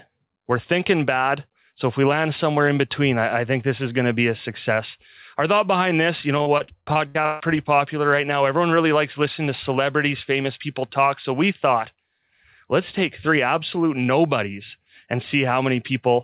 we're thinking bad, so if we land somewhere in between, I, I think this is going to be a success. Our thought behind this, you know what? Podcast's pretty popular right now. Everyone really likes listening to celebrities, famous people talk. So we thought, let's take three absolute nobodies and see how many people